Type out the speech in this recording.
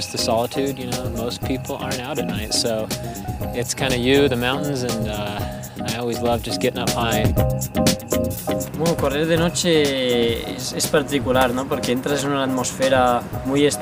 just the solitude, you know, most people aren't out at night, so it's kind of you, the mountains, and uh, I always love just getting up high. Bueno, correr de noche es, es, particular, ¿no? Porque entras en una atmósfera muy